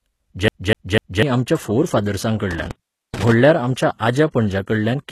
आमच्या फोरफादर्सांकडल्यान, म्हणल्यार आमच्या आज्या पणज्या कडल्यान